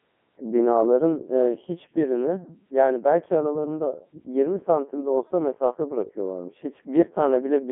Binaların e, hiçbirini yani belki aralarında 20 santim de olsa mesafe bırakıyorlarmış. Hiçbir tane bile